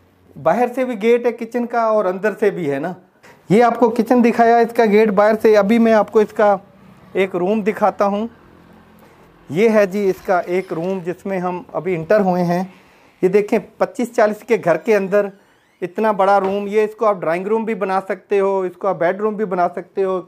बाहर से भी गेट है किचन का और अंदर से भी है ना ये आपको किचन दिखाया इसका गेट बाहर से अभी मैं आपको इसका एक रूम दिखाता हूँ ये है जी इसका एक रूम जिसमें हम अभी इंटर हुए हैं ये देखें 25-40 के घर के अंदर इतना बड़ा रूम ये इसको आप ड्राइंग रूम भी बना सकते हो इसको आप बेडरूम भी बना सकते हो